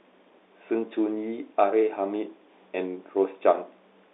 Sng Choon Yee R A Hamid and Rose Chan